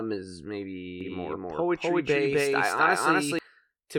is maybe more poetry based. I honestly, to